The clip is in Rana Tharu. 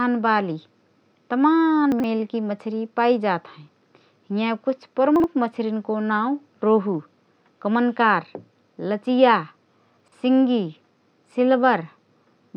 रहनबाली तमान मेलकी मछरी पाइजात हएँ । हिँया कुछ प्रमुख मछरिनको नावँ रोहु, कमनकार, लचिया, सिङ्गी, सिलबर,